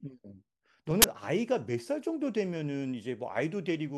너는 아이가 몇 살 정도 되면은 이제 뭐 아이도 데리고